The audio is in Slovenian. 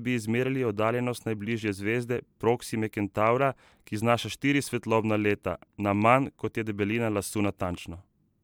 bi izmerili oddaljenost najbližje zvezde, Proksime Kentavra, ki znaša štiri svetlobna leta, na manj, kot je debelina lasu natančno!